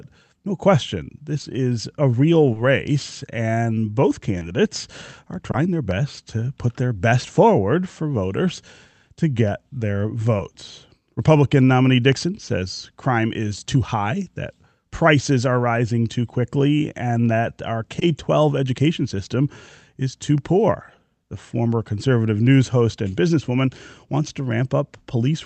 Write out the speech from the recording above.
no question. This is a real race, and both candidates are trying their best to put their best forward for voters to get their votes. Republican nominee Dixon says crime is too high, that prices are rising too quickly, and that our K 12 education system is too poor. The former conservative news host and businesswoman wants to ramp up police